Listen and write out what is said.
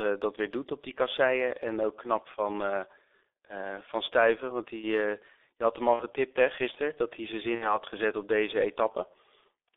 dat weer doet op die kasseien. En ook knap van, van Stuiven, want die, je had hem al getipt gisteren, dat hij zijn zinnen had gezet op deze etappe.